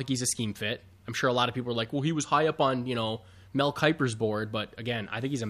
think he's a scheme fit. I'm sure a lot of people are like, well, he was high up on you know Mel Kiper's board, but again, I think he's a